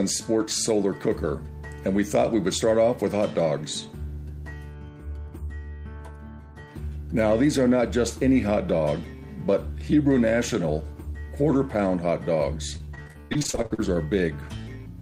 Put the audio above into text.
Sports Solar Cooker, and we thought we would start off with hot dogs. Now, these are not just any hot dog, but Hebrew National quarter pound hot dogs. These suckers are big.